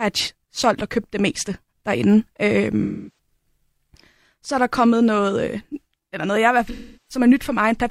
jeg solgt og købt det meste derinde. Øh, så er der kommet noget, øh, eller noget jeg i hvert er nyt for mig, en platform,